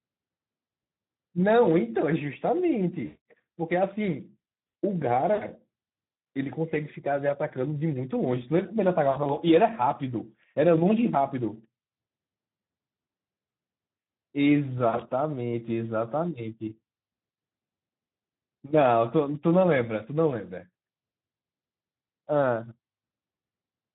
Não, então, é justamente. Porque assim, o Gaara. ele consegue ficar me atacando de muito longe. Tu lembra como ele atacava longe? E era rápido. Era longe e rápido. Exatamente, exatamente. Não, tu, tu não lembra, tu não lembra. Ah,